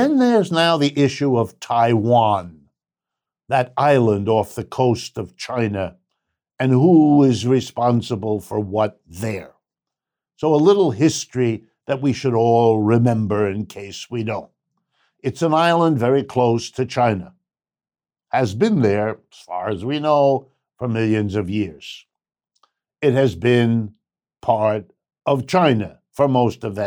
then there's now the issue of Taiwan, that island off the coast of China, and who is responsible for what there. So, a little history that we should all remember in case we don't. It's an island very close to China, has been there, as far as we know, for millions of years. It has been part of China for most of